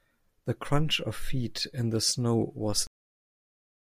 The crunch of feet in the snow was